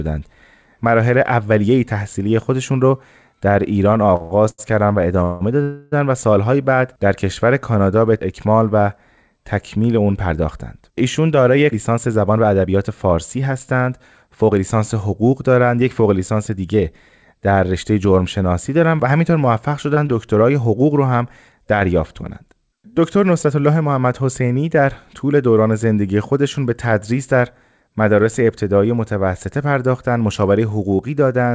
شدند. مراحل اولیه تحصیلی خودشون رو در ایران آغاز کردند و ادامه دادن و سالهای بعد در کشور کانادا به اکمال و تکمیل اون پرداختند. ایشون دارای لیسانس زبان و ادبیات فارسی هستند، فوق لیسانس حقوق دارند، یک فوق لیسانس دیگه در رشته جرم شناسی دارند و همینطور موفق شدند دکترای حقوق رو هم دریافت کنند. دکتر نصرت الله محمد حسینی در طول دوران زندگی خودشون به تدریس در مدارس ابتدایی متوسطه پرداختند، مشاوره حقوقی دادند